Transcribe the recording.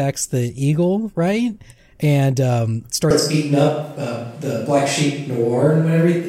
acts the eagle, right, and um, starts beating up uh, the black sheep noir and whenever